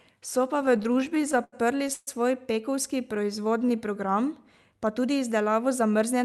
So pa v družbi zaprli svoj pekovski proizvodni program, pa tudi izdelavo zamrznjene